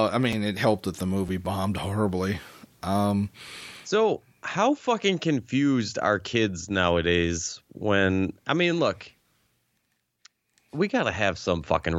I mean, it helped that the movie bombed horribly. Um, so how fucking confused are kids nowadays? When I mean, look, we gotta have some fucking